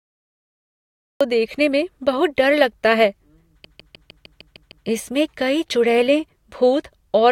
को देखने में बहुत डर लगता है। इसमें कई चुड़ैलें, भूत और